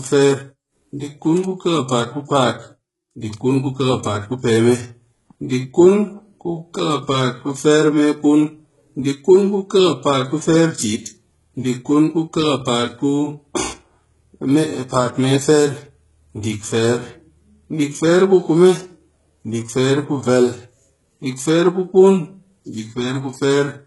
paat, dik kun ku kakapaat ku peme, dik kun ku kakapaat ku feer mee kun, dik kun ku kakapaat ku feer tit, dik kun ku kakapaat ku paat mee feer, dik feer, dik feer ku kume, dik feer ku vel dik feer ku kun, dik feer ku feer,